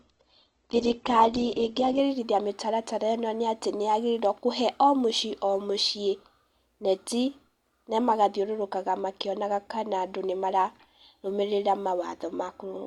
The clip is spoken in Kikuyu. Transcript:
thirikari ĩngĩagĩrithia mĩtaratara ĩno nĩ atĩ nĩyagĩrĩire kũhe o mũciĩ o mũciĩ neti, na magathiũrũrũkaga makĩonaga kana andũ nĩ mararũmĩrĩra mawatho ma